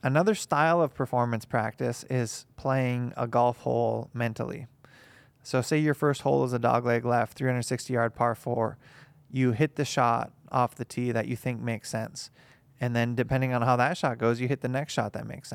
Another style of performance practice is playing a golf hole mentally. So, say your first hole is a dogleg left, 360 yard par four you hit the shot off the tee that you think makes sense. And then depending on how that shot goes, you hit the next shot that makes